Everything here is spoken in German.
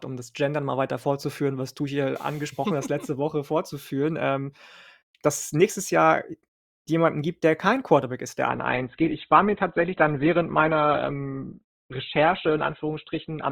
um das Gendern mal weiter fortzuführen, was du hier angesprochen hast, letzte Woche fortzuführen, ähm, dass nächstes Jahr jemanden gibt, der kein Quarterback ist, der an 1 geht. Ich war mir tatsächlich dann während meiner ähm, Recherche in Anführungsstrichen am